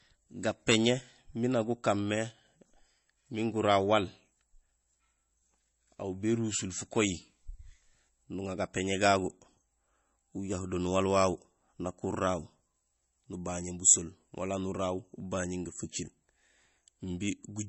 Gapéñé miin nak gukaan mé miin guraaw waal: aw b"rusul fukohi, nuŋa gapéñé gagu uja do nuwaal wawu nak uraaw nubañéén busol wala nuraaw ubañéén faciil imbi guju